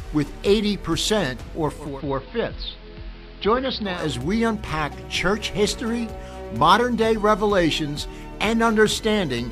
with 80% or four fifths? Join us now as we unpack church history, modern day revelations, and understanding